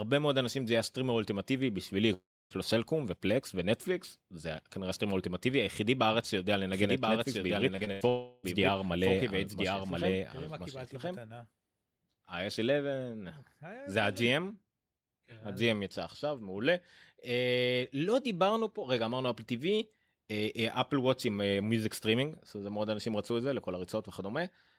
להרבה מאוד אנשים זה הסטרימר האולטימטיבי בשבילי לו סלקום ופלקס ונטפליקס זה כנראה הסטרימר האולטימטיבי היחידי בארץ שיודע לנגן את נטפליקס בעברית 4K ו-HDR מלא על מה שיש לכם. תראו מה קיבלתי מתנה. ה s 11 זה ה-GM. כן, ה-GM יצא עכשיו מעולה. אה, לא דיברנו פה רגע אמרנו אפל טיווי אפל וואטס עם מיוזיק אה, סטרימינג זה מאוד אנשים רצו את זה לכל הריצות וכדומה.